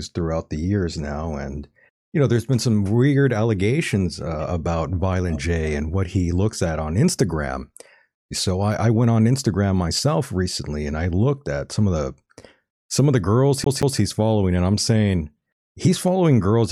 throughout the years now, and you know, there's been some weird allegations uh, about Violent J and what he looks at on Instagram. So I, I went on Instagram myself recently and I looked at some of the some of the girls he's following and I'm saying he's following girls